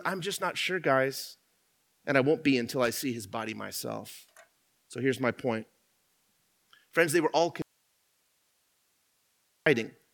I'm just not sure, guys, and I won't be until I see his body myself. So here's my point. Friends, they were all hiding,